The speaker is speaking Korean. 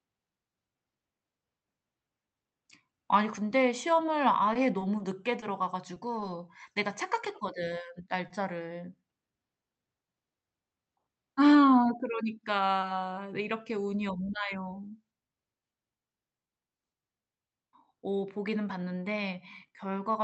아니, 근데 시험을 아예 너무 늦게 들어가가지고 내가 착각했거든, 날짜를. 아, 그러니까 이렇게 운이 없나요? 오, 보기는 봤는데 결과가